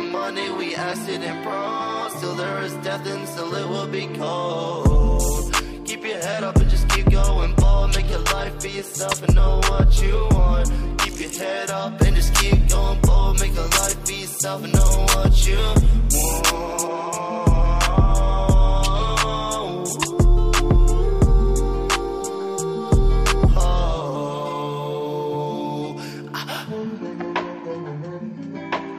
money, we acid and brawl. Still there is death and still it will be cold. Keep your head up and just keep going bold. Make your life be yourself and know what you want. Keep your head up and just keep going bold. Make a life be yourself and know what you want. Oh, oh, oh, oh.